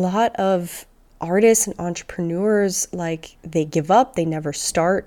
lot of artists and entrepreneurs like they give up, they never start,